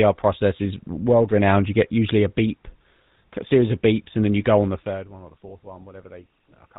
process is world renowned. You get usually a beep, a series of beeps, and then you go on the third one or the fourth one, whatever they. I can't